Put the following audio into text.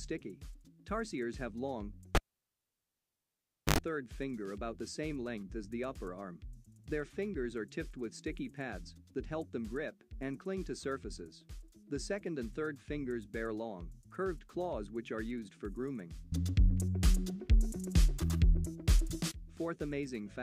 sticky. Tarsiers have long, third finger about the same length as the upper arm. Their fingers are tipped with sticky pads that help them grip and cling to surfaces. The second and third fingers bear long, curved claws which are used for grooming. Fourth amazing